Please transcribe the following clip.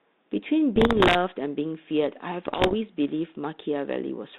between being loved and being feared I have always believed Machiavelli was